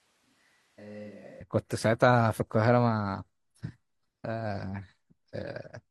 آه كنت ساعتها في القاهره مع آه آه